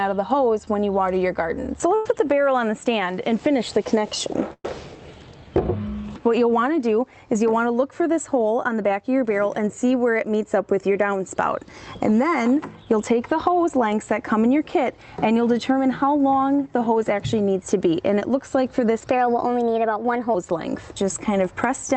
out of the hose when you water your garden. So let's put the barrel on the stand and finish the connection. What you'll want to do is you'll want to look for this hole on the back of your barrel and see where it meets up with your downspout. And then you'll take the hose lengths that come in your kit and you'll determine how long the hose actually needs to be. And it looks like for this barrel we'll only need about one hose length. Just kind of press